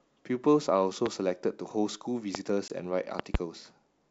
pupils are also selected to host school visitors and write articles